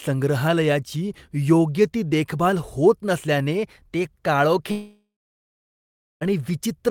संग्रहालयाची योग्य ती देखभाल होत नसल्याने ते काळोखे, आणि विचित्र